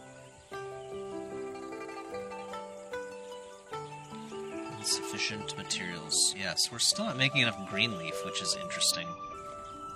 sufficient materials. Yes, we're still not making enough green leaf, which is interesting.